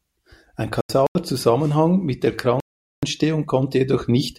Ein Zusammenhang mit der Krankheitsentstehung konnte jedoch nicht